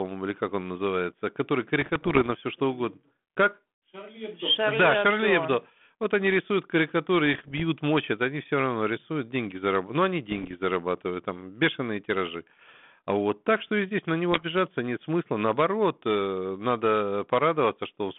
по-моему, или как он называется, который карикатуры на все что угодно. Как? Шарли Эбдо. да, Шарли Эбдо. Вот они рисуют карикатуры, их бьют, мочат, они все равно рисуют, деньги зарабатывают. Ну, они деньги зарабатывают, там бешеные тиражи. А вот. Так что и здесь на него обижаться нет смысла. Наоборот, э, надо порадоваться, что